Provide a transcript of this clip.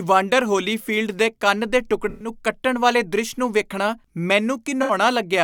Evander Holyfield ਦੇ ਕੰਨ ਦੇ ਟੁਕੜੇ ਨੂੰ ਕੱਟਣ ਵਾਲੇ ਦ੍ਰਿਸ਼ ਨੂੰ ਵੇਖਣਾ ਮੈਨੂੰ ਘਿਣਾਉਣਾ ਲੱਗਿਆ।